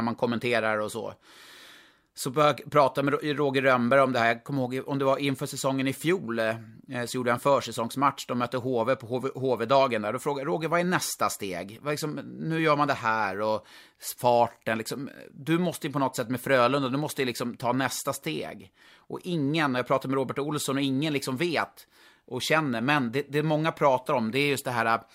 man kommenterar och så så började jag prata med Roger Rönnberg om det här. Jag kommer ihåg om det var inför säsongen i fjol, eh, så gjorde jag en försäsongsmatch. De mötte HV på HV, dagen där. Då frågade jag, Roger, vad är nästa steg? Liksom, nu gör man det här och farten. Liksom. Du måste ju på något sätt med Frölunda, du måste ju liksom ta nästa steg. Och ingen, jag pratade med Robert Olsson och ingen liksom vet och känner, men det, det många pratar om, det är just det här att